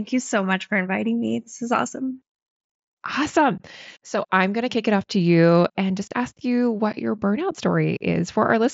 Thank you so much for inviting me. This is awesome. Awesome. So I'm going to kick it off to you and just ask you what your burnout story is for our